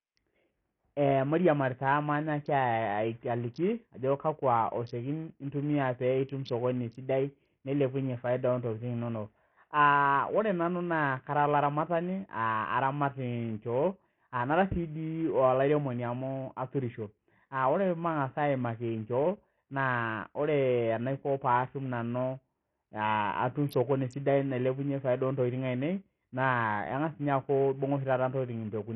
Mairiamari taa mainyiaki aliki ajo kakua osekin intumia pee itum isokoni sidai neilepunye faida oo ntokiting inonok, ore nanu naa kara olaramatani aa aramat inchoo nara sii dii olairemoni amu arurisho, ore matang'asa aimaki inchoo ,naa ore enaiko paatum nanu atum osokoni sidai nailepunyie efaida oo ntokiting' ainei naa ang'as ninyee aaku ebung'a oshii taata intokiting' impekuni